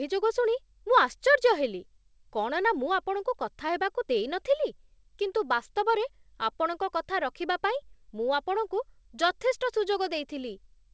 ଅଭିଯୋଗ ଶୁଣି ମୁଁ ଆଶ୍ଚର୍ଯ୍ୟ ହେଲି, କ'ଣ ନା ମୁଁ ଆପଣଙ୍କୁ କଥାହେବାକୁ ଦେଇନଥିଲି, କିନ୍ତୁ ବାସ୍ତବରେ ଆପଣଙ୍କ କଥା ରଖିବା ପାଇଁ ମୁଁ ଆପଣଙ୍କୁ ଯଥେଷ୍ଟ ସୁଯୋଗ ଦେଇଥିଲି।